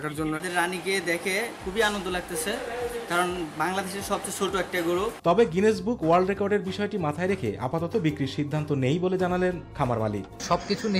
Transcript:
দেখার জন্য রানীকে দেখে খুবই আনন্দ লাগতেছে কারণ বাংলাদেশের সবচেয়ে ছোট একটা গরু তবে গিনেস বুক ওয়ার্ল্ড রেকর্ডের বিষয়টি মাথায় রেখে আপাতত বিক্রির সিদ্ধান্ত নেই বলে জানালেন খামার মালিক সবকিছু